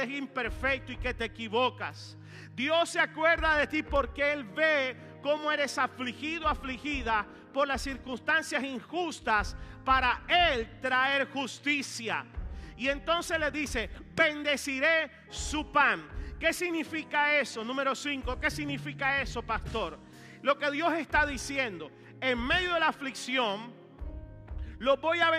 imperfecto y que te equivocas. Dios se acuerda de ti porque Él ve cómo eres afligido, afligida por las circunstancias injustas para Él traer justicia. Y entonces le dice, bendeciré su pan. ¿Qué significa eso? Número 5, ¿qué significa eso, pastor? Lo que Dios está diciendo, en medio de la aflicción, los voy a